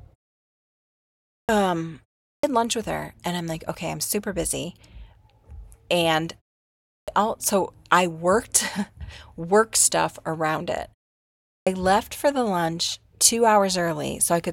um had lunch with her and I'm like, okay, I'm super busy. And also I worked work stuff around it. left for the lunch two hours early so I could